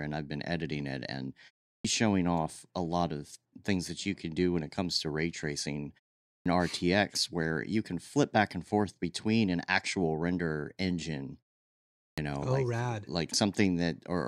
and I've been editing it, and he's showing off a lot of things that you can do when it comes to ray tracing in RTX, where you can flip back and forth between an actual render engine you know oh, like, rad. like something that or,